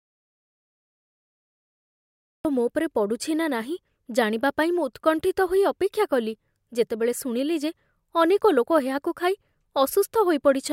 ମୋ ଉପରେ ପଡ଼ୁଛି ନା ନାହିଁ ଜାଣିବା ପାଇଁ ମୁଁ ଉତ୍କଣ୍ଠିତ ହୋଇ ଅପେକ୍ଷା କଲି ଯେତେବେଳେ ଶୁଣିଲି ଯେ ଅନେକ ଲୋକ ଏହାକୁ ଖାଇ ଅସୁସ୍ଥ ହୋଇପଡ଼ିଛନ୍ତି।